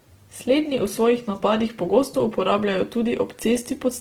Slednji v svojih napadih pogosto uporabljajo tudi ob cesti